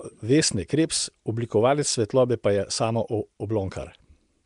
Vesne Krebs, oblikovalec svetlobe pa je Samo Oblokar.